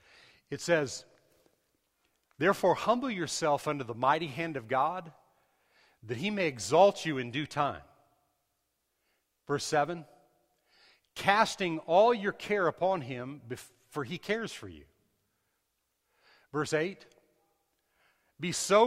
It says, Therefore, humble yourself under the mighty hand of God, that he may exalt you in due time Verse 7 Casting all your care upon him, for he cares for you. Verse 8 Be sober